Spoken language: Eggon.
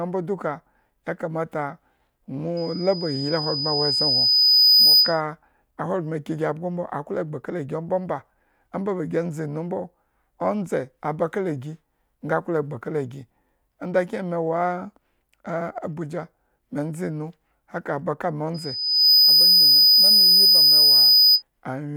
mbo duka yakamatga nwo la ba iy ahogbren. awo nesson gno, nwo ka ahogbren ki gi abgo mbo aklo. egba kala gi ondakyen me ondze anyun me, ma me yi ba me e wa a a abuja ndze inu haka aba kala me on dze anyun me, ma me yi ba me e wa